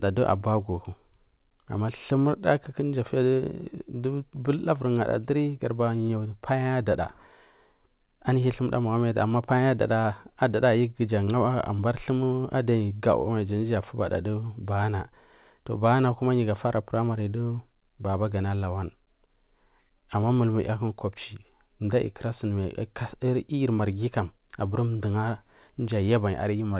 ɗu abago ku ama thlumda du bulda aviri gaɗa ɗuri gaɗubari niyu paya dada nada iviri gaɗa du mohammed anihi ama adada aiyu ga gada abari thlumuri adayi gaumi jafubada du ba’ana ba’ana kuma yugafari primary du babagana lawan ama mulmuriya kopehi mdu aiyi kura sunmai yiyiri marghi kam abur mdu ga mgi ayabai